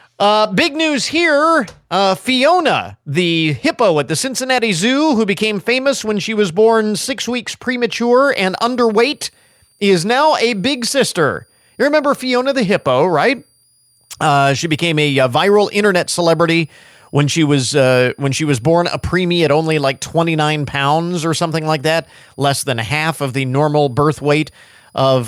Uh, big news here uh, Fiona, the hippo at the Cincinnati Zoo, who became famous when she was born six weeks premature and underweight, is now a big sister. You remember Fiona the hippo, right? Uh, she became a, a, uh, viral internet celebrity when she was uh, when she was born a preemie at only like 29 pounds or something like that, less than half of the normal birth weight of